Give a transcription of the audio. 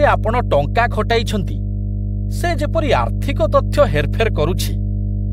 ଆପଣ ଟଙ୍କା ଖଟାଇଛନ୍ତି, ସେ ଯେପରି ଆର୍ଥିକ ତଥ୍ୟ ହେରଫେର କରୁଛି,